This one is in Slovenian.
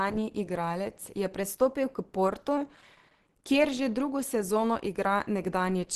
igralec je prestopil k Portu, kjer že drugo sezono igra nekdanji